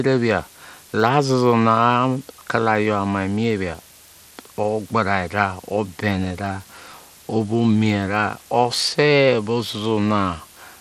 de bia, la zozo nagha kala eyo ama emi ye bia, wo se bo zozo na,